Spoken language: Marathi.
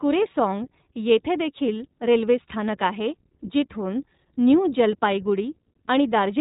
कुरेसॉन्ग येथे देखील रेल्वे स्थानक आहे जिथून न्यू जलपाईगुडी आणि